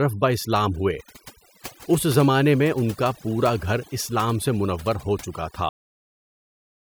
بَاِسلام ہوئے، اس زمانہ میں ان کا پورا گھر اسلام سے منور ہو چکا تھا